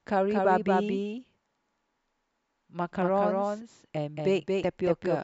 Kari Babi Macarons and Baked Tapioca